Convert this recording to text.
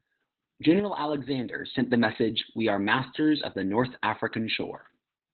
General Alexander sent the message, We are masters of the North African shore.